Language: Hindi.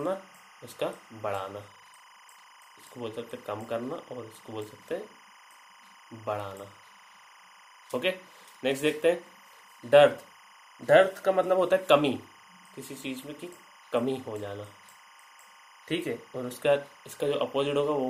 करना उसका बढ़ाना इसको बोल सकते हैं कम करना और इसको बोल सकते हैं बढ़ाना ओके नेक्स्ट देखते हैं डर्थ डर्थ का मतलब होता है कमी किसी चीज में की कमी हो जाना ठीक है और उसका इसका जो अपोजिट होगा वो